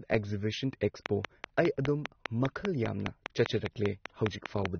exhibition expo ꯑꯩ ꯑꯗꯨꯝ ꯃꯈꯜ ꯌꯥꯝꯅ ꯆꯠꯆꯔꯛꯂꯦ ꯍꯧꯖꯤꯛ ꯐꯥꯎꯕꯗ